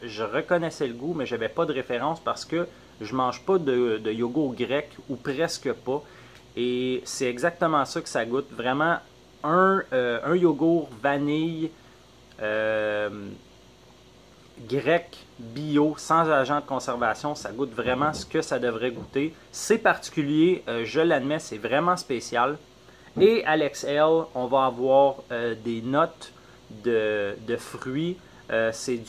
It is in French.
je reconnaissais le goût, mais je n'avais pas de référence parce que je mange pas de, de yogourt grec ou presque pas. Et c'est exactement ça que ça goûte. Vraiment un, euh, yogourt vanille euh, grec bio sans agent de conservation. Ça goûte vraiment ce que ça devrait goûter. C'est particulier, euh, je l'admets, c'est vraiment spécial. Et à l'XL, on va avoir des notes de, fruits. c'est